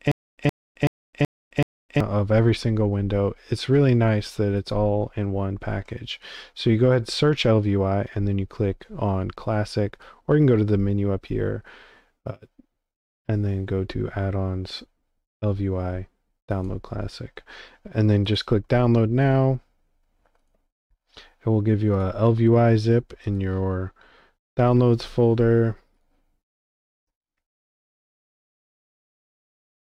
of every single window. It's really nice that it's all in one package. So you go ahead, search ElvUI, and then you click on classic, or you can go to the menu up here uh, and then go to add-ons, ElvUI, download classic, and then just click download now. It will give you a ElvUI zip in your downloads folder.